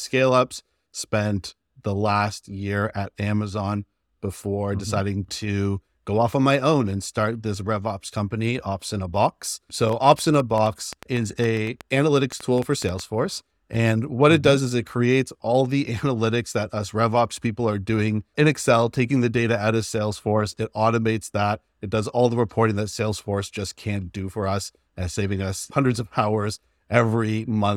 scale ups. Spent the last year at Amazon before mm-hmm. deciding to go off on my own and start this RevOps company, Ops in a Box. So Ops in a Box is a analytics tool for Salesforce. And what it mm-hmm. does is it creates all the analytics that us RevOps people are doing in Excel, taking the data out of Salesforce. It automates that. It does all the reporting that Salesforce just can't do for us, and uh, saving us hundreds of hours every month